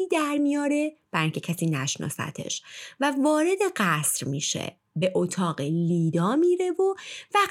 در میاره برای اینکه کسی نشناستش و وارد قصر میشه به اتاق لیدا میره و